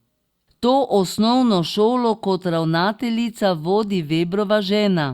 To osnovno šolo kot ravnateljica vodi Vebrova žena.